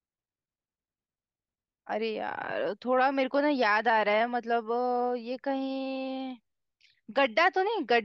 अरे यार थोड़ा मेरे को ना याद आ रहा है मतलब अ, ये कहीं गड्ढा तो नहीं